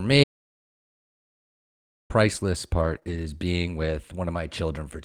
me, priceless part is being with one of my children for